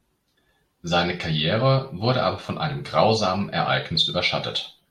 Seine Karriere wurde aber von einem grausamen Ereignis überschattet.